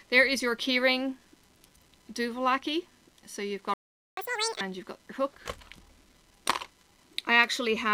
There is your keyring Duvalaki. So you've got a small ring and you've got your hook. I actually